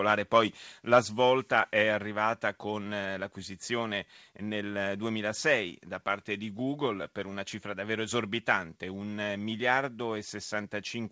poi la svolta è arrivata con eh, l'acquisizione nel 2006 da parte di Google per una cifra davvero esorbitante, un miliardo e 65